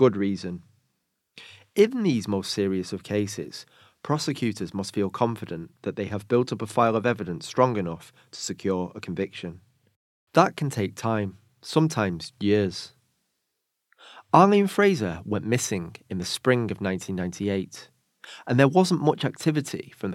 good reason. In these most serious of cases, prosecutors must feel confident that they have built up a file of evidence strong enough to secure a conviction. That can take time, sometimes years. Arlene Fraser went missing in the spring of 1998, and there wasn't much activity from the